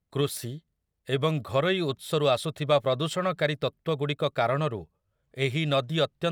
କୃଷି, ଏବଂ ଘରୋଇ ଉତ୍ସରୁ ଆସୁଥିବା ପ୍ରଦୂଷଣକାରୀ ତତ୍ତ୍ୱଗୁଡ଼ିକ କାରଣରୁ ଏହି ନଦୀ ଅତ୍ୟନ୍ତ